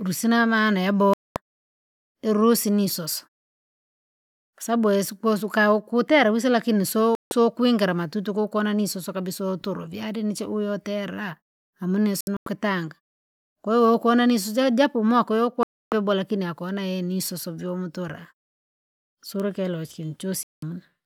Lusiana amani yabowa, irusi nisoso, kwasabu esukwe usuka ukutera wise lakini so- sokwingira matucho kukona nisoso kabisa utulo vii alinicho uyo tera, hamuna? Isonukutanga. kwahiyo ukona nisu ja- japo mako yokuona vyabowa lakini akuna ye nisoso vyo umutura, sureke rokichusya hamuna.